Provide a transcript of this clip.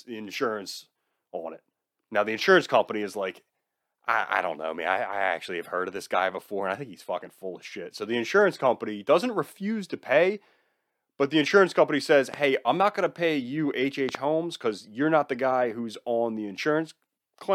the insurance on it. Now, the insurance company is like, I, I don't know, man. I, I actually have heard of this guy before, and I think he's fucking full of shit. So the insurance company doesn't refuse to pay, but the insurance company says, hey, I'm not going to pay you, H.H. Holmes, because you're not the guy who's on the insurance